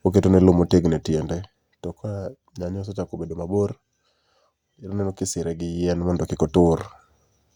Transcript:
oketone lowo motegno e tiende to ka nyanya osechako bedo mabor to ineno ka isire gi yien mondo kik otur